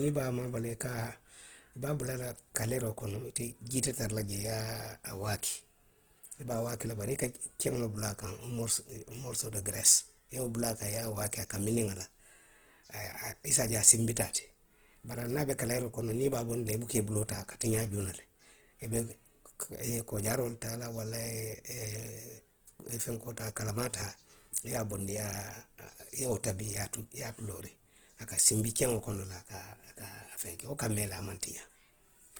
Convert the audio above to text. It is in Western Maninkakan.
i be a maaboo la i ka a, i be a bula la kaleeroo kono jii, jii te tara la jee, i ye a waaki i be a waaki la bari i ye keŋo bula a kaŋ, morisoo de gereesi i ye wo bula a kaŋ, i ye a waaki a ka miniŋ a la, haa haa, i se a je a sinbita a ti. Bari niŋ a be kaleeroo kono niŋ i be a bondi la i buka i buloo taa, a ka tiňaa juuna le. I be ko koojaaroo le taa la walla, i ye fenkoo taa, kalamaa taa, i ye a bondi i ye a, i ye wo tabi, i ye a tu, i ye a tu looriŋ. A ka sinbi keŋo kono le, a ka a, a ka a fenke, wo ka mee le aa maŋ tiňaa.,.